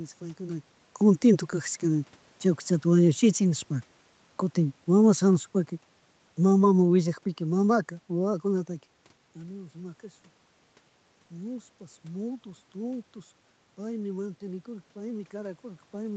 paykuna contento kajashkani chay ukuchta wañuchinchik nishpaka kutin mama shamushpaka mamawan willakpika mamaka wawakunataka animal, mashpa mushpas mudos, tontos, paymi mantenikurka paymi karakurka paymi